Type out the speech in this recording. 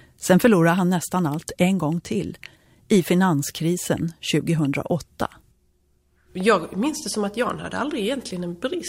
Sen förlorade han nästan allt en gång till, i finanskrisen 2008. Jag minns det som att Jan hade aldrig egentligen en brist